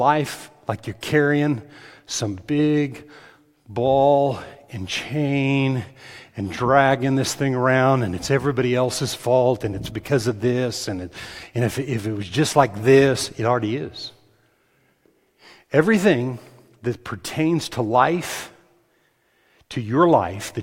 life like you're carrying some big ball and chain and dragging this thing around, and it's everybody else's fault, and it's because of this, and, it, and if, if it was just like this, it already is. Everything that pertains to life, to your life,